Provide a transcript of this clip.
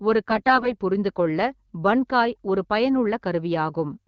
ஒரு கட்டாவைப் புரிந்து கொள்ள பன்காய் ஒரு பயனுள்ள கருவியாகும்.